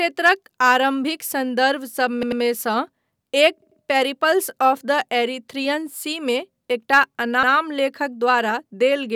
क्षेत्रक आरम्भिक सन्दर्भ सबमे सँ एकटा पेरिप्लस ऑफ द एरीथ्रियन सीमे एकटा अनाम लेखक द्वारा देल